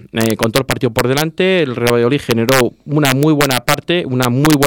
Eh, con todo el partido por delante, el Real generó una muy buena parte, una muy